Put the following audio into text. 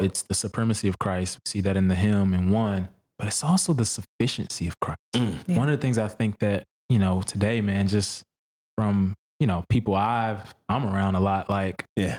it's the supremacy of Christ. We see that in the hymn and one, but it's also the sufficiency of Christ. Mm. Yeah. One of the things I think that, you know, today, man, just from, you know, people I've I'm around a lot, like Yeah.